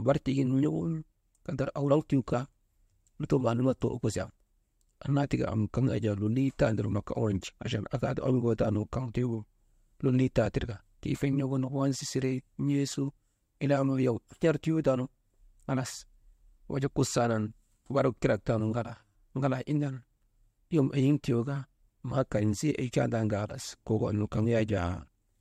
barik tiigin n̰ogun achan awuraŋ tiigunu gu kaa, lutoo maalumat too ukosi am, annaa tika am kaŋ lolii taa nirndak oŋndi, achan akaati on̰ŋoo taanu, tiigu lolii taa tirka, n̰oŋun wansa sire, n̰ee suu, ilaamaa wey in̰ar tiyoo taanu, halas wuja kusaanan, bari gu kirak taanu ŋalaa, indan yom eyiŋ tuyoo kaa maa karn̰isii owuyandaa kan kokon, kaŋ yak jaa,